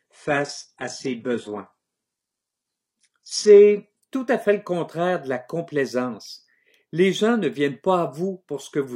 face à ses besoins. C'est tout à fait le contraire de la complaisance. Les gens ne viennent pas à vous pour ce que vous